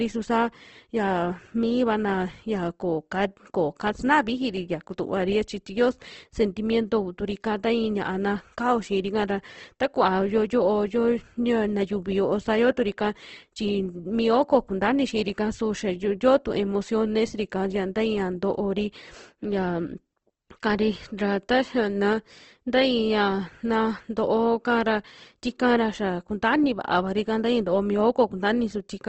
su saa xia mivana ya koka, koka sunaa vijiri ya kutuvari chi tiyo sentimiento kuturi ika taii ña'a na kao xiirika ra takuva yo yo'o, yo ña na yuviyo saa yoturi'ka chi mio kokunta ini xiiri'ka su xa yio- yoo tu emociones rika chi taia ntoori yaa kari ra taxia na taia na nto'o kaara tika'ra xa kuntaa ini vaavari'ka taya ntoo miyo koo kunta ini su tika